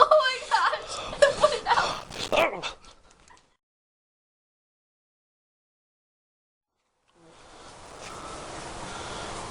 my gosh!